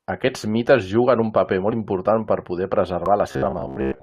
Aquests mites juguen un paper important per poder preservar la seva memòria